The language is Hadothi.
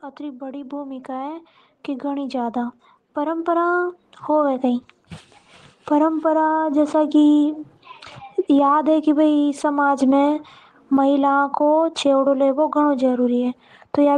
जसा की समाज में महिला को छेवड़ो लेनो घनों जरूरी है। या